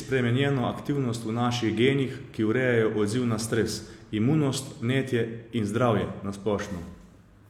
spremenjeno aktivnost v naših genih, ki urejajo odziv na stres, imunost, vnetje in zdravje na splošno!